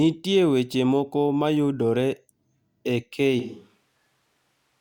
Nitie weche moko mayudore e k.